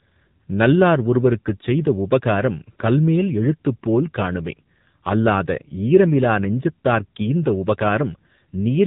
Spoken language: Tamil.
நல்லார் ஒருவர்க்குச்செய்த உபகாரம் கல்மேல் எழுத்துப்போல் காணுமே அல்லாத ஈரமிலா நெஞ்சத்தார்க் கீந்த உபகாரம்